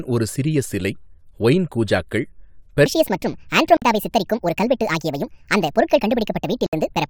ஒரு சிறிய சிலை, ஒயின் கூஜாக்கள், பெர்சியஸ் மற்றும் ஆண்ட்ரோமெடாவை சித்தரிக்கும் ஒரு கல்வெட்டு ஆகியவையும் அந்த பொருட்கள் கண்டுபிடிக்கப்பட்ட வீட்டிலிருந்து